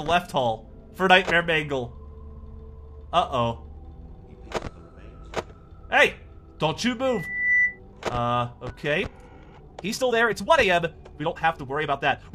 left hall for Nightmare Mangle? Uh-oh. Hey! Don't you move! Uh, okay. He's still there. It's 1 a.m. We don't have to worry about that.